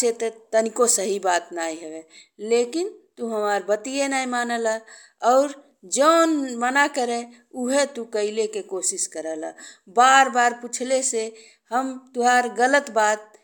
से त तरीका सही बात नहीं हवे, लेकिन तू हमार बातिए नहीं मनेला और जोन मना करे उहे तू कइले के कोशिश करेला। बार बार पुछले से हम तुहार गलत बात